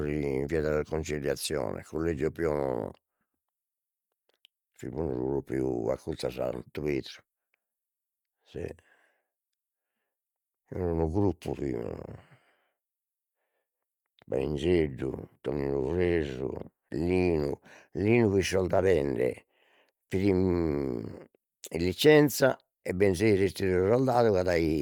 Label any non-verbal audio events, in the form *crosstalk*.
in via della Conciliazione collegio Pio nono fimus propriu acculzu a Santu Pedru, e fimus unu gruppu fimus Baingieddu, Toninu Fresu, Linu, Linu fit soldadende, *unintelligible* in licenza e benzeit 'estidu 'e soldadu ca dai